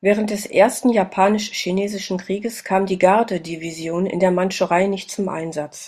Während des Ersten Japanisch-Chinesischen Krieges kam die Gardedivision in der Mandschurei nicht zum Einsatz.